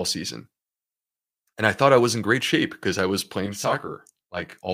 season. And I thought I was in great shape because I was playing soccer like all